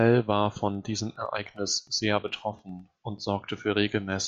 war von diesem Ereignis sehr betroffen und sorgte für regelmäßiges